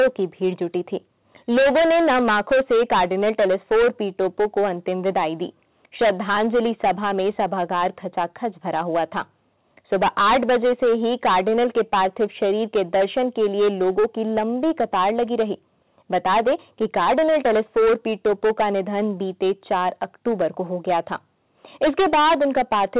की भीड़ जुटी थी लोगों ने नम आंखों से कार्डिनल टेलीस्फोर पीटोपो को अंतिम विदाई दी श्रद्धांजलि सभा में सभागार खचाखच भरा हुआ था सुबह आठ बजे से ही कार्डिनल के पार्थिव शरीर के दर्शन के लिए लोगों की लंबी कतार लगी रही बता दें कि कार्डिनल टेलीस्फोर पी टोपो का निधन बीते 4 अक्टूबर को हो गया था इसके बाद उनका पार्थिव